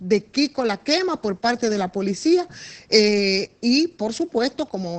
de Kiko la quema por parte de la policía. Eh, y por supuesto, como